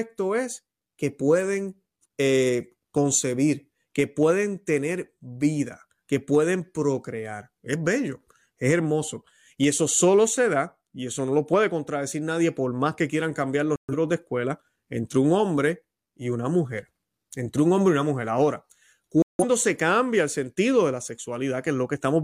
es que pueden eh, concebir, que pueden tener vida, que pueden procrear. Es bello, es hermoso. Y eso solo se da, y eso no lo puede contradecir nadie por más que quieran cambiar los libros de escuela, entre un hombre y una mujer. Entre un hombre y una mujer. Ahora, cuando se cambia el sentido de la sexualidad, que es lo que estamos